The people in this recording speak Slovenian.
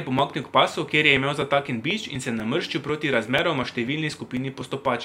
je pomaknil k pasu, kjer je imel zataknjen bič in se namrščil proti razmeroma številni skupini postopačev.